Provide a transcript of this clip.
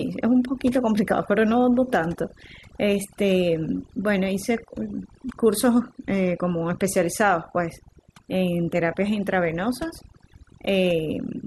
es un poquito complicado, pero no, no tanto. Este, bueno, hice cu- cursos eh, como especializados, pues, en terapias intravenosas eh,